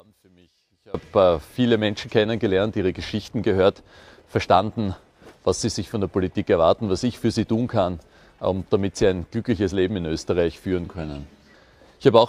Abend für mich. Ich habe äh, viele Menschen kennengelernt, ihre Geschichten gehört, verstanden, was sie sich von der Politik erwarten, was ich für sie tun kann, ähm, damit sie ein glückliches Leben in Österreich führen können. Ich habe auch